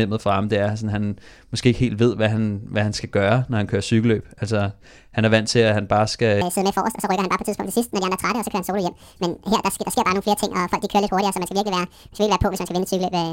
fornemmet fra ham, det er, at han måske ikke helt ved, hvad han, hvad han skal gøre, når han kører cykeløb. Altså, han er vant til, at han bare skal sidde med forrest, og så rykker han bare på tidspunkt til sidst, når de andre er trætte, og så kører han solo hjem. Men her, der, sker, der sker bare nogle flere ting, og folk de kører lidt hurtigere, så man skal virkelig være, man skal virkelig være på, hvis man skal vinde et cykelløb øh,